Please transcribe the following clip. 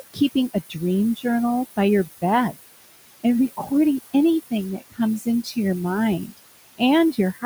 keeping a dream journal by your bed and recording anything that comes into your mind and your